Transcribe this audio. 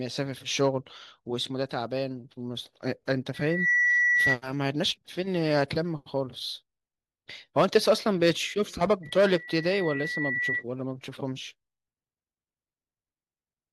مسافر في الشغل واسمه ده تعبان في المس... اه، انت فاهم فما عدناش فين هتلم خالص هو انت لسه اصلا بتشوف صحابك بتوع الابتدائي ولا لسه ما بتشوف ولا ما بتشوفهمش